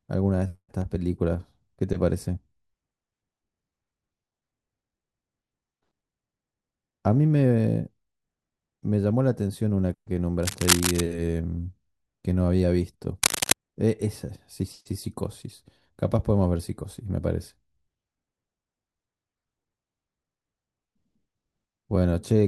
alguna de estas películas. ¿Qué te parece? A mí me, Me llamó la atención una que nombraste ahí de, em, que no había visto. Eh, esa, sí, sí, psicosis. Capaz podemos ver psicosis, me parece. Bueno, che,